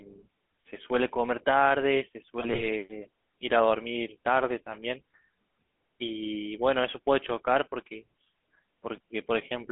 se suele comer tarde, se suele ir a dormir tarde también, y bueno, eso puede chocar porque porque por ejemplo